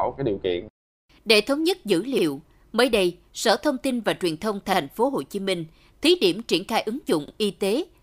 bảo cái điều kiện. Để thống nhất dữ liệu, mới đây, Sở Thông tin và Truyền thông thành phố Hồ Chí Minh thí điểm triển khai ứng dụng y tế